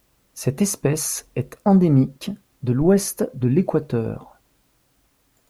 Cette espèce est endémique de l'Ouest de l'Équateur.